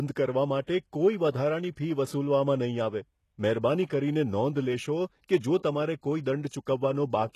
બંધ કરવા માટે કોઈ વધારાની ફી વસૂલવામાં નહીં આવે. મહેરબાની કરીને નોંધ લેશો કે જો તમારે કોઈ દંડ ચૂકવવાનો બાકી